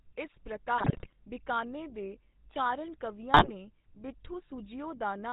ਇਸ ਪ੍ਰਕਾਰ ਬੀਕਾਨੇ ਦੇ ਚਾਰਣ ਕਵੀਆਂ ਨੇ ਬਿਠੂ ਸੁੱਜਿਓ ਦਾ